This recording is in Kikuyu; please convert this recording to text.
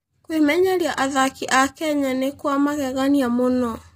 Kũmenyeria athaki a Kenya nĩ kwa magegania mũno.